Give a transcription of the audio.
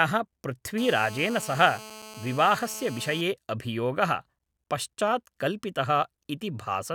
पृथ्वीराजेन सह विवाहस्य विषये अभियोगः, पश्चात् कल्पितः इति भासते।